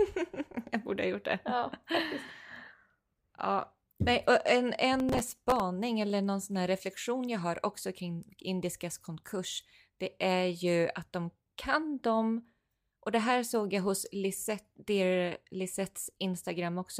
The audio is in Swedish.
jag borde ha gjort det. Ja, faktiskt. Ja, Nej, en, en spaning eller någon sån här reflektion jag har också kring Indiskas konkurs, det är ju att de kan de, och det här såg jag hos Lisette, der, Lisettes Instagram också,